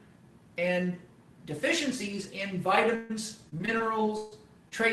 and deficiencies in vitamins, minerals, trace